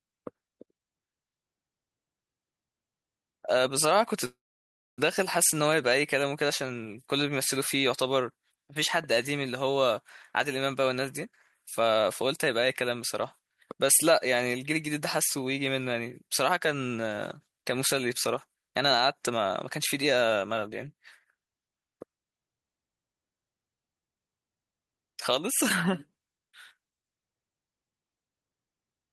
آه بصراحة كنت داخل حاسس ان هو يبقى اي كلام وكده عشان كل اللي بيمثلوا فيه يعتبر مفيش حد قديم اللي هو عادل امام بقى والناس دي ف... فقلت هيبقى اي كلام بصراحة بس لا يعني الجيل الجديد ده حاسه ويجي منه يعني بصراحة كان آه، كان مسلي بصراحة يعني انا قعدت ما ما كانش في دقيقة ملل يعني خالص